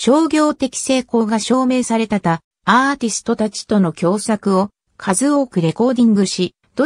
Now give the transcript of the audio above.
商業的成功が証明されたた、アーティストたちとの共作を数多くレコーディングし、ど